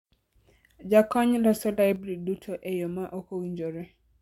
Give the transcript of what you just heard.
Jakony loso laibri duto e yo ma ok owinjore